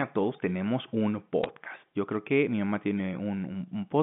todos tenemos un podcast. Yo creo que mi mamá tiene un,